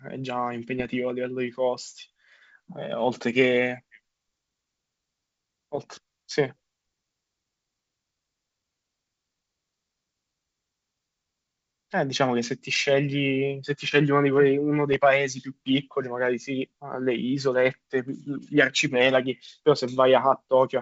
è già impegnativo a livello di costi eh, oltre che Oltre- Sì, Eh, diciamo che se ti scegli, se ti scegli uno di quei- uno dei paesi più piccoli, magari sì, le isolette, gli arcipelaghi, però se vai a Tokyo,